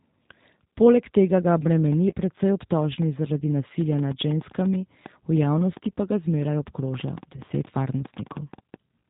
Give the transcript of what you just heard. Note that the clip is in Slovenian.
Poleg tega ga bremeni precej obtožnic zaradi nasilja nad ženskami, v javnosti pa ga zmeraj obkroža deset varnostnikov.